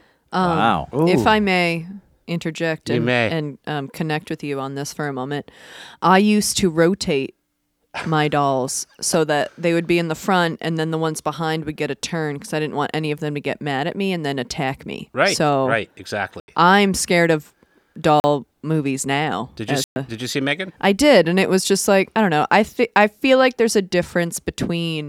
Um, wow. Ooh. If I may, interject and, and um, connect with you on this for a moment. I used to rotate my dolls so that they would be in the front and then the ones behind would get a turn because I didn't want any of them to get mad at me and then attack me. Right. So right, exactly. I'm scared of doll movies now. Did you see a, Did you see Megan? I did, and it was just like I don't know. I th- I feel like there's a difference between